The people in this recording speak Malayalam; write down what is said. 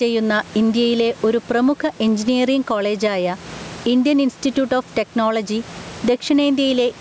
ചെയ്യുന്ന ഇന്ത്യയിലെ ഒരു പ്രമുഖ എഞ്ചിനീയറിംഗ് കോളേജായ ഇന്ത്യൻ ഇൻസ്റ്റിറ്റ്യൂട്ട് ഓഫ് ടെക്നോളജി ദക്ഷിണേഷ്യയിലെ